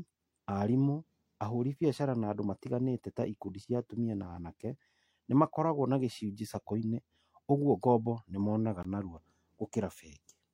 arimũ ahori biacara na andũ matiganĩte ta ikundi cia atumia na anake nĩ Amakoragwo na gĩcunjĩ SACCO-inĩ ũguo ngombo nĩ monaga narua gũkĩra bengi.